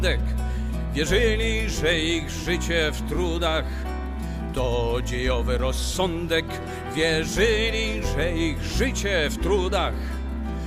Wierzyli, że ich życie w trudach to dziejowy rozsądek. Wierzyli, że ich życie w trudach